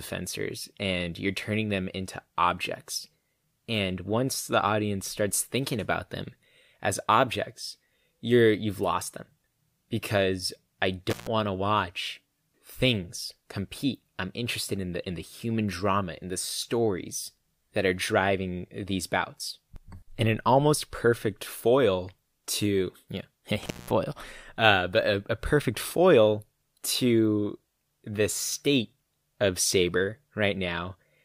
fencers and you're turning them into objects. And once the audience starts thinking about them as objects, you're you've lost them because I don't want to watch things compete. I'm interested in the in the human drama, in the stories, that are driving these bouts. And an almost perfect foil to, yeah, foil, uh, but a, a perfect foil to the state of Saber right now.